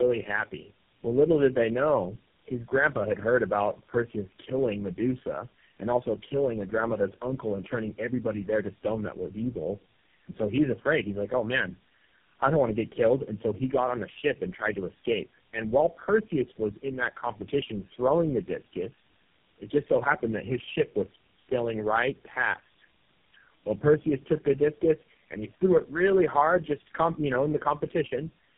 really happy. Well, little did they know, his grandpa had heard about Perseus killing Medusa and also killing Andromeda's uncle and turning everybody there to stone that was evil. And so he's afraid. He's like, oh man, I don't want to get killed. And so he got on a ship and tried to escape. And while Perseus was in that competition throwing the discus, it just so happened that his ship was sailing right past. Well, Perseus took the discus and he threw it really hard, just comp, you know, in the competition,